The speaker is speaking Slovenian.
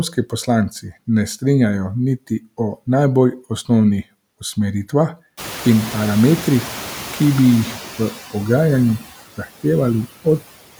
poslanci ne strinjajo niti o najbolj osnovnih usmeritvah in parametrih, ki bi jih v pogajanjih zahtevali od